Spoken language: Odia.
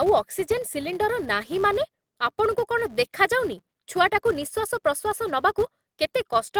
ଆଉ ଅକ୍ସିଜେନ୍ ସିଲିଣ୍ଡର ନାହିଁ, ମାନେ? ଆପଣଙ୍କୁ କ'ଣ ଦେଖାଯାଉନି ଛୁଆଟାକୁ ନିଃଶ୍ୱାସ ପ୍ରଶ୍ୱାସ ନବାକୁ କେତେ କଷ୍ଟ